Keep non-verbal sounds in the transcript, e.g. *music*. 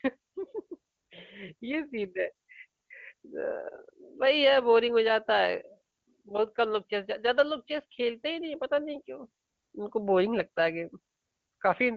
*laughs* ये सीन है वही है बोरिंग हो जाता है बहुत कम लोग चेस ज्यादा लोग चेस खेलते ही नहीं पता नहीं क्यों उनको बोरिंग लगता है गेम काफी